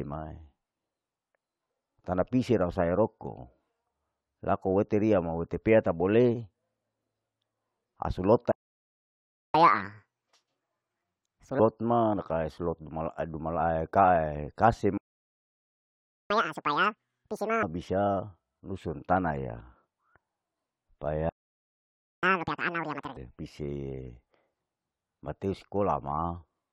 mai tana pisie la sae roko, laku teriama wetepi tabole asu lota yaa, solot ma naka solot mala sadu mala kaae kasi mayaa, supaya pisie ma bisa dusun tanaya, supaya lope aka anau ria matir pise mateo skola ma